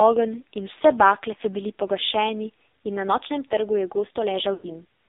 ogenj in vse bakle so bili pogašeni in na nočnem trgu je gosto ležal dim.